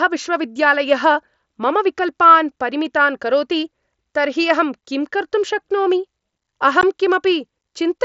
विश्वविद्यालयः मम विकल्पान् परिमितान् करोति तर्हि अहं किं कर्तुं शक्नोमि? अहं किमपि